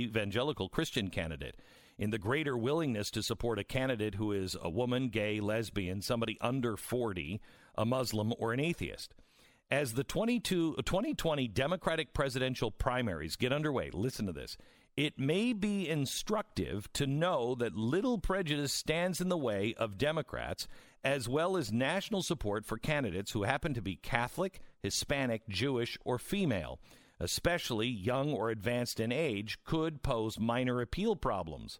evangelical Christian candidate, in the greater willingness to support a candidate who is a woman, gay, lesbian, somebody under 40, a Muslim, or an atheist. As the 2020 Democratic presidential primaries get underway, listen to this. It may be instructive to know that little prejudice stands in the way of Democrats, as well as national support for candidates who happen to be Catholic, Hispanic, Jewish, or female, especially young or advanced in age, could pose minor appeal problems